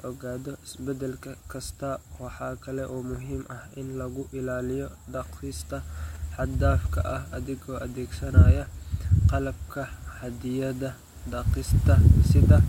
ogaado isbeddel kasta. Waxaa kale oo muhiim ah in laga ilaaliyo daaqista xad-dhaafka ah adigoo adeegsanaya qalab xaddidaya daaqista sida